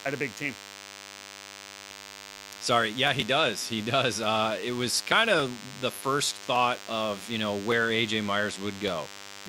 at a big team. Sorry. Yeah, he does. He does. Uh, it was kind of the first thought of you know where AJ Myers would go.